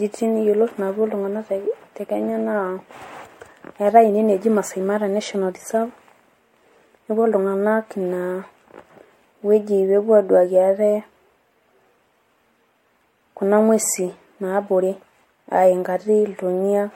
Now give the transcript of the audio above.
wuejitin yiolot naapuo iltung'anak te Kenya naa eetai nye eneji Masai Mara National Reserve, epuo iltung'anak ina wueji pee epuo aaduaki ate kuna ng'uesi naabore a inkati, iltomia,